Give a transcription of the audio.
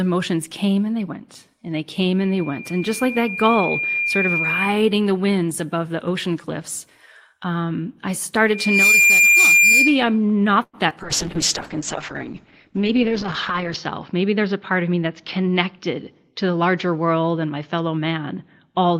emotions came and they went, and they came and they went. And just like that gull sort of riding the winds above the ocean cliffs, um, I started to notice that, huh, maybe I'm not that person who's stuck in suffering maybe there's a higher self. Maybe there's a part of me that's connected to the larger world and my fellow man all